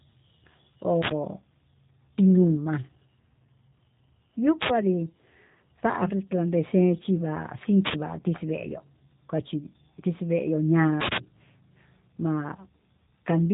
ho tinun ma'á yuu kanri va'a replantecer xhiva'a xii chivax tindeyó kuachí tixyeyuu ña'a ma'a kamil